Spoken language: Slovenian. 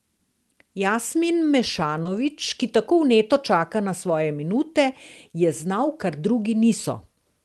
Jasmin Mešanović, ki tako vneto čaka na svoje minute, je znal, kar drugi niso.